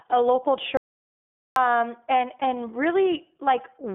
a local church um, and and really like